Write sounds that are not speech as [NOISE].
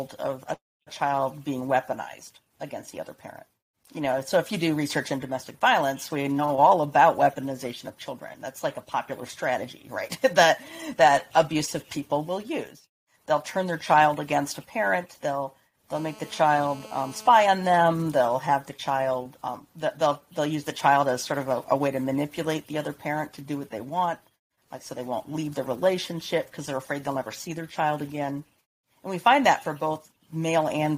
of a child being weaponized against the other parent. You know, so if you do research in domestic violence, we know all about weaponization of children. That's like a popular strategy, right? [LAUGHS] that that abusive people will use. They'll turn their child against a parent. They'll they'll make the child um, spy on them. They'll have the child. Um, they'll they'll use the child as sort of a, a way to manipulate the other parent to do what they want. Like so, they won't leave the relationship because they're afraid they'll never see their child again. And we find that for both male and